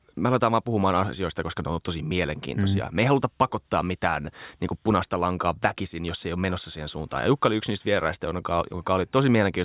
me aletaan vaan puhumaan asioista, koska ne on tosi mielenkiintoisia. Mm. Me ei haluta pakottaa mitään niin kuin punaista lankaa väkisin, jos se ei ole menossa siihen suuntaan. Ja Jukka oli yksi niistä vieraista, joka oli tosi mielenkiintoista